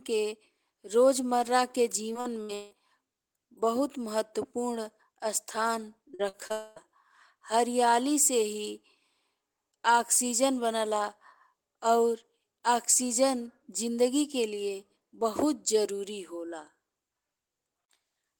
के रोज मर्रा के जीवन में बहुत महत्त्वपूर्ण स्थान रखला। हरियाली से ही ऑक्सीजन बनेला और ऑक्सीजन जिंदगी के लिए बहुत जरुरी होला।